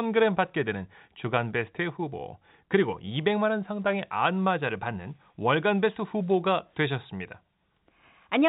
1000g 받게 되는 주간 베스트 후보, 그리고 200만 원 상당의 안마자를 받는 월간 베스트 후보가 되셨습니다.